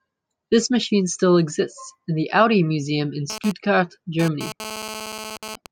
This machine still exists, in the Audi Museum in Stuttgart, Germany.